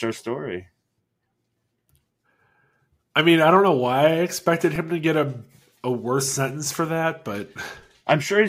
our story. I mean, I don't know why I expected him to get a a worse sentence for that, but I'm sure he's